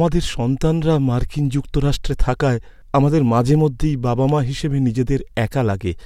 আমাদের সন্তানরা মার্কিন যুক্তরাষ্ট্রে থাকায়, আমাদের মাঝেমধ্যেই বাবা মা হিসেবে নিজেদের একা লাগে